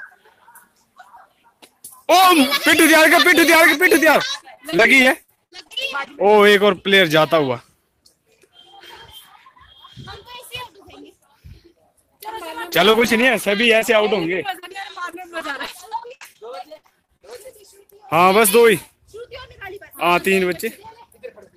पिट्ठू तैयार का पिट्ठू तैयार का पिट्ठू तैयार लगी है ओ एक और प्लेयर जाता हुआ तो चलो कुछ नहीं है सभी ऐसे आउट होंगे हाँ बस दो ही हाँ तीन बच्चे हाँ,